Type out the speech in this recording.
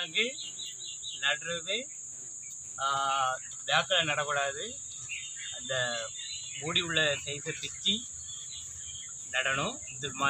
இறங்கி நடுறது பேக்கில் நடக்கூடாது அந்த மூடி உள்ள சைஸை பிச்சு நடணும் இது